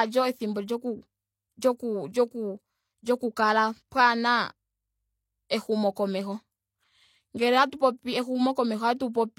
halyo ethimbo lyoku lyoku lyoku pwaahena ehumokomeho. Ngele otatu popi ehumokomeho otatu popi